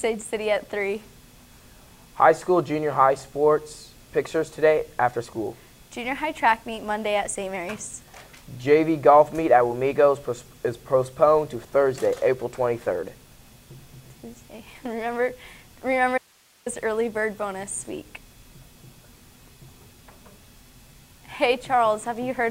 Osage City at 3. High school, junior high sports Pictures today after school. Junior high track meet Monday at St. Mary's. JV golf meet at Wamego's is postponed to Thursday, April 23rd. Tuesday. Remember, remember is early bird bonus week. Hey Charles, have you heard